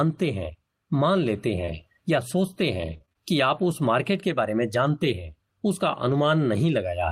मानते हैं मान लेते हैं या सोचते हैं कि आप उस मार्केट के बारे में जानते हैं उसका अनुमान नहीं लगाया